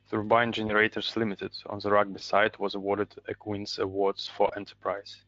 Turbine Generators Limited, on the Rugby site, was awarded a Queen's Awards for Enterprise.